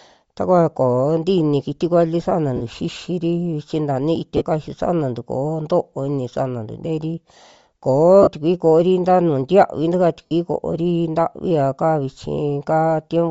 takua koo ti'ini kiti vali sanantu xixiri, vichi nta ni itia kaxi sanantu koo ntoo ini sanantu teeri, ko'o tikui koori nta nuu tiavi taka tikui koori, tavia kaa vichi ka tiempo